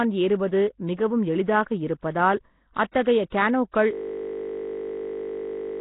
ஏறுவது மிகவும் எளிதாக இருப்பதால், அத்தகைய கேனோக்கள்